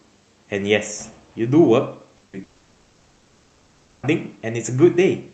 and yes you do work you funding and it's a good day